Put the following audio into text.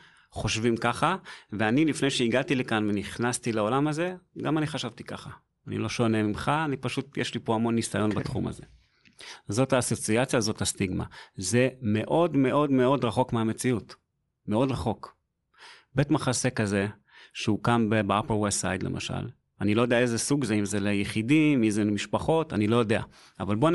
חושבים ככה, ואני לפני שהגעתי לכאן ונכנסתי לעולם הזה, גם אני חשבתי ככה. אני לא שונה ממך, אני פשוט, יש לי פה המון ניסיון כן. בתחום הזה. זאת האסוציאציה, זאת הסטיגמה. זה מאוד מאוד מאוד רחוק מהמציאות. מאוד רחוק. בית מחסה כזה, שהוקם ב-upper west side למשל. אני לא יודע איזה סוג זה, אם זה ליחידים, אם זה למשפחות, אני לא יודע. אבל בוא